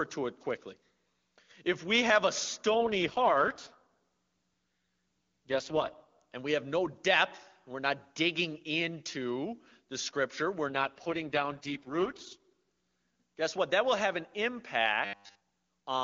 to it quickly. If we have a stony heart, guess what? And we have no depth, we're not digging into the scripture, we're not putting down deep roots. Guess what? That will have an impact